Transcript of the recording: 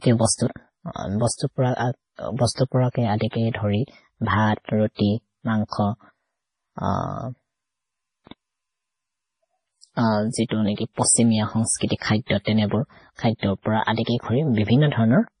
जतिउ बस्तुर्। भस्तु प्रके अदिके धोरि भद्, रोति, मन्ग्खो, जितु नेगि पोसिमिअ होन्ग्स्किति खैतो तेनेबुर्। खैतो प्रके अदिके धोरि बिभिन धर्नोर्